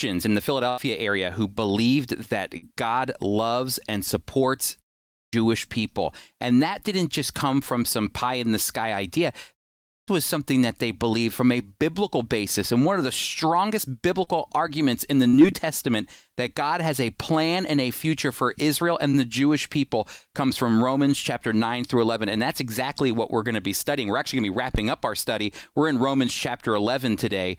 in the Philadelphia area who believed that God loves and supports Jewish people. And that didn't just come from some pie in the sky idea was something that they believed from a biblical basis and one of the strongest biblical arguments in the New Testament that God has a plan and a future for Israel and the Jewish people comes from Romans chapter 9 through 11 and that's exactly what we're going to be studying. We're actually going to be wrapping up our study. We're in Romans chapter 11 today